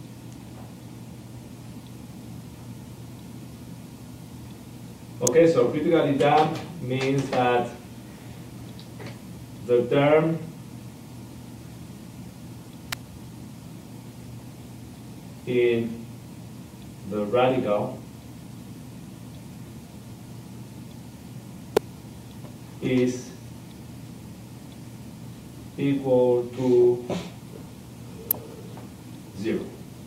Typically dump means that the term in the radical is equal to